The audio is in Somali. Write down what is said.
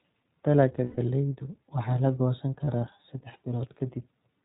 Dalagga galleyda waxa la goosan karaa saddex bilood ka dib.